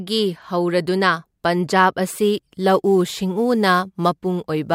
ꯍꯧꯔꯗꯨꯅ ꯄꯟꯖꯥꯕ ꯑꯁꯤ ꯂꯧꯎ ꯁꯤꯡꯎꯅ ꯃꯄꯨꯡ ꯑꯣꯏꯕ